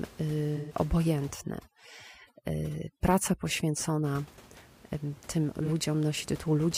y, obojętne. Y, praca poświęcona tym ludziom nosi tytuł Ludzie